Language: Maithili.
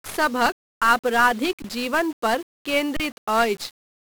लोकसभक आपराधिक जीवन पर केन्द्रित अछि।